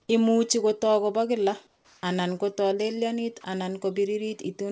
Imuche kotok kobo kila, anan kotolelyonit anan kobiririt itondo